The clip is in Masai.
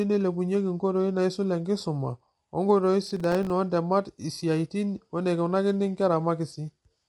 neilepunyeki nkoitoi naisul enkisuma, oonkoitoi sidain oontemat, isiatin weneikunakini nkera makisi.